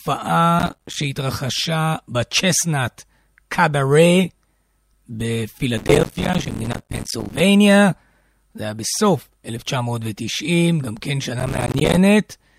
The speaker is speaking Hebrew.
הופעה שהתרחשה בצ'סנאט קאברה בפילדלפיה, שמדינת פנסילבניה. זה היה בסוף 1990, גם כן שנה מעניינת.